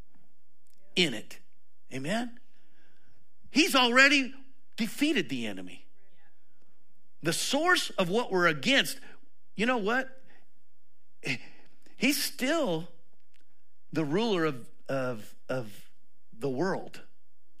in it. Amen? He's already defeated the enemy. The source of what we're against, you know what? He's still the ruler of, of, of the world.